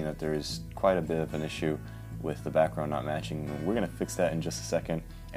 that there is quite a bit of an issue with the background not matching. We're going to fix that in just a second.